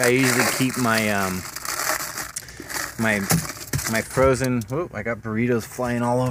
I, I usually keep my um my my frozen. Whoop! I got burritos flying all